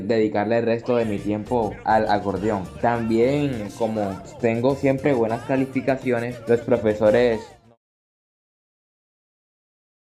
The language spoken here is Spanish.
dedicarle el resto de mi tiempo al acordeón. También como tengo siempre buenas calificaciones, los profesores no, no tienen mucho problema en dejarme